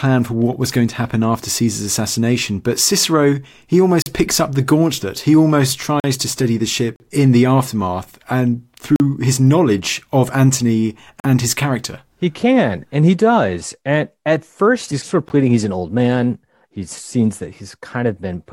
plan for what was going to happen after Caesar's assassination, but Cicero, he almost picks up the gauntlet. He almost tries to steady the ship in the aftermath and through his knowledge of Antony and his character. He can, and he does. And at first, he's sort of pleading he's an old man. He seems that he's kind of been